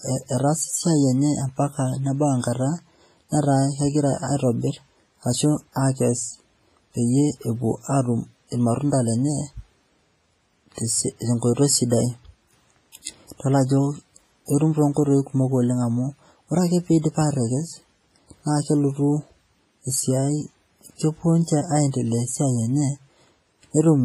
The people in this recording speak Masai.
etaasaa esiai esiai enye mbaka nebau enkata nataa kegira aitobir akes peyie epuo atum irmatunda lenye tenkoitoi sidai idol ajo etum tonkoitoi kumok amu ore ake pekes na kelotu esiai kepuo ninche aendelea esiai enye